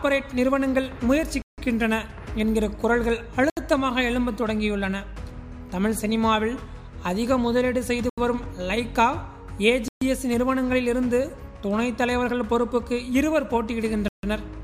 corporate நிறுவனங்கள் முயற்சிக்கின்றன என்கிற குரல்கள் அழுத்தமாக எழும்பத் தொடங்கியுள்ளன தமிழ் சினிமாவில் அதிக முதலீடு செய்து வரும் லைக்கா ஏஜிஎஸ் நிறுவனங்களில் இருந்து துணைத் தலைவர்கள் பொறுப்புக்கு இருவர் போட்டியிடுகின்றனர்